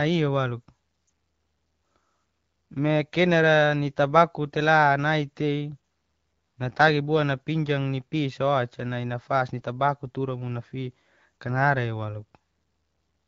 nai walu, me kenara ni tabaku leta nai tei natagi bua napinjam ni pisa oca ni nafas ni tabaku tura mo nafikanarai waluk.